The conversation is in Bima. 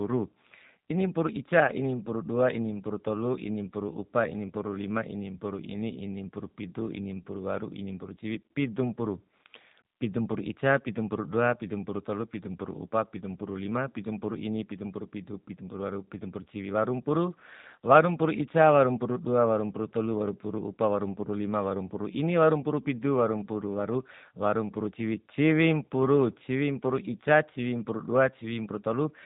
inimpuru ica, inimpuru dua, inimpuru tolu, inimpuru upa, inimpuru lima, inimpuru ini, inimpuru pidu, inimpuru waru, inimpuru ciwi, pidumpuru, pidumpuru ica, pidumpuru dua, pidumpuru tolu, pidumpuru upa, pindumpuru lima, pidumpuru ini, pidumpuru pidu, pidumpuru waru, pidumpuru ciwi, warumpuru, warumpuru ica, warumpuru dua, warumpuru tolu, warumpuru upa, warumpuru lima, warumpuru ini, warumpuru pidu, warumpuru waru, warumpuru ciwi, ciwimpuru, ciwimpuru ica, ciwimpuru dua, ciwimpuru tolu.